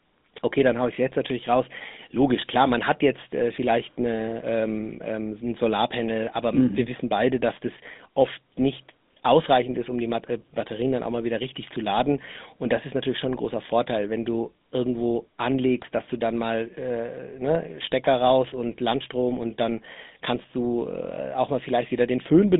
Okay, dann haue ich es jetzt natürlich raus. Logisch, klar, man hat jetzt äh, vielleicht eine, ähm, ähm, ein Solarpanel, aber mhm. wir wissen beide, dass das oft nicht ausreichend ist, um die Mat äh, Batterien dann auch mal wieder richtig zu laden. Und das ist natürlich schon ein großer Vorteil, wenn du irgendwo anlegst, dass du dann mal äh, ne, Stecker raus und Landstrom und dann kannst du äh, auch mal vielleicht wieder den Föhn